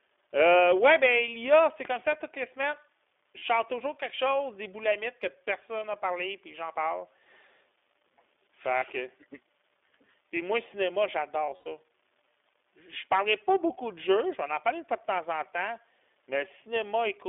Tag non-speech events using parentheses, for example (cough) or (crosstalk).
Euh, ouais, ben, l'IA, c'est comme ça toutes les semaines. Je chante toujours quelque chose, des boulamites que personne n'a parlé, puis j'en parle. Fait que. (laughs) puis moi, cinéma, j'adore ça. Je parlerai pas beaucoup de jeux, j'en vais en parler une fois de temps en temps. Mais cinéma, écoute,